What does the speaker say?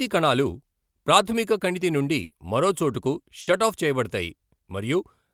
కణాలు ప్రాథమిక కణితి నుండి మరో చోటుకు షట్ ఆఫ్ చేయబడతాయి మరియు